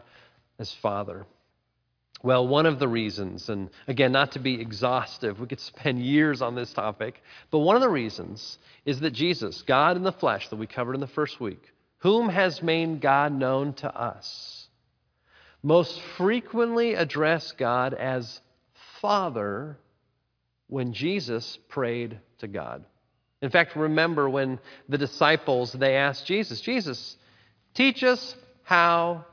as Father? Well, one of the reasons, and again, not to be exhaustive, we could spend years on this topic, but one of the reasons is that Jesus, God in the flesh that we covered in the first week, whom has made God known to us, most frequently addressed God as Father when Jesus prayed to God. In fact, remember when the disciples they asked Jesus, Jesus, teach us how